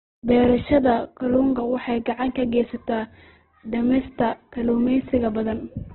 Beerashada kalluunku waxay gacan ka geysataa dhimista kalluumeysiga badda.